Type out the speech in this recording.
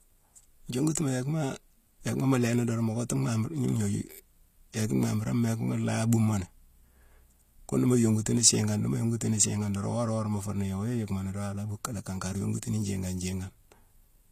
Njongutima yéckma, yéckma mu lééni dorong, mu kottu-mham-gnoju-yéck-mhamburama-lhaa bhuumo ni, kuna mu yongutini siigane. Ni mu yongutini siigane dorong, wora mu fur ni; yowu yé yick mo ni dorong, a la buu ka lé kan kari yonguti ni njiigane jiiigane.